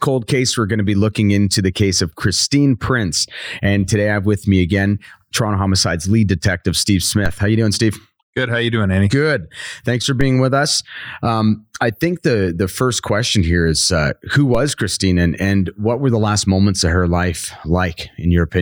cold case, we're going to be looking into the case of Christine Prince. And today I have with me again Toronto Homicide's lead detective, Steve Smith. How you doing, Steve? Good. How you doing, Andy? Good. Thanks for being with us. Um, I think the the first question here is uh, who was Christine and, and what were the last moments of her life like, in your